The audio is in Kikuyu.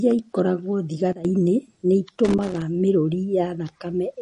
iria ikoragwo thigara-inĩ nĩ itũmaga mĩrũri ya thakame